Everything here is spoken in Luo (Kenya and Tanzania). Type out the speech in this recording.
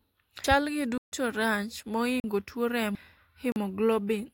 chal gi duto rach moingo tuo remo haemoglobin